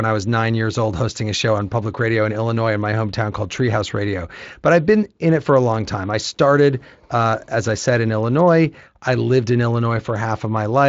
I was nine years old hosting a show on public radio in Illinois in my hometown called Treehouse Radio. But I've been in it for a long time. I started, uh, as I said, in Illinois. I lived in Illinois for half of my life,